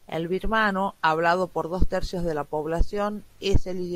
El birmano, hablado por dos tercios de la población, es el